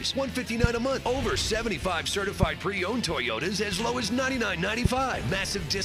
159 a month. Over 75 certified pre owned Toyotas as low as 99.95. Massive